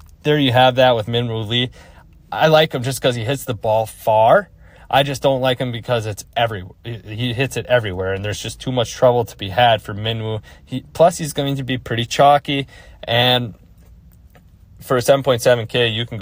there you have that with Minwoo Lee. I like him just because he hits the ball far. I just don't like him because it's every he hits it everywhere, and there's just too much trouble to be had for Minwoo. He, plus, he's going to be pretty chalky, and for 7.7K, you can